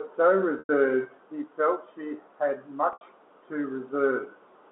so reserved, he felt she had much to reserve.